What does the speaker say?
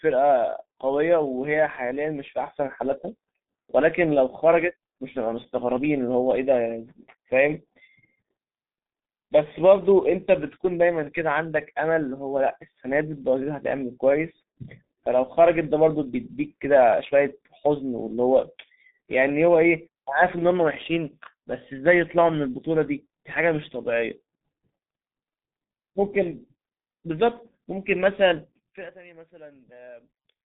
فرقة قوية وهي حاليا مش في احسن حالاتها ولكن لو خرجت مش نبقى مستغربين اللي هو ايه ده يا ز- فاهم بس برضو انت بتكون دايما كده عندك امل اللي هو لا السنة دي البرازيل هتعمل كويس فلو خرجت ده برضو بيديك كده شوية حزن واللي هو يعني هو ايه أنا عارف ان هم وحشين بس ازاي يطلعوا من البطولة دي دي حاجة مش طبيعية ممكن بالظبط ممكن مثلا فرقة تانية مثلا آه،